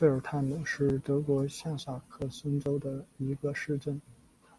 尔泰姆是德国下萨克森州的一个市镇。